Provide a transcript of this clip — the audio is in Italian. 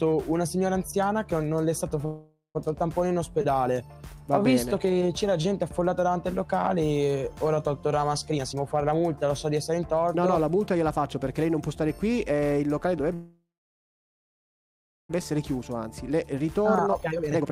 una signora anziana che non le è stato fatto il tampone in ospedale. Va ho bene. visto che c'era gente affollata davanti al locale, ora ho tolto la mascherina, se mi devo fare la multa, lo so di essere in torto. No, no, la multa gliela faccio perché lei non può stare qui e il locale dovrebbe essere chiuso, anzi, le ritorno. Ah, ok, va bene. Prego,